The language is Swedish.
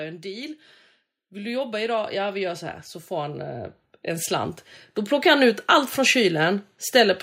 jag en deal. Vill du jobba idag? Ja, vi gör så här. Så får han eh, en slant. Då plockar han ut allt från kylen, ställer på